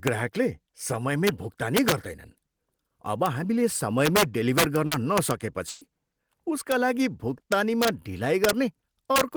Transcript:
ग्राहकले समयमै भुक्तानी गर्दैनन्, अब हामीले समयमै डेलिभर गर्न नसकेपछि उसका लागि भुक्तानीमा ढिलाइ गर्ने अर्को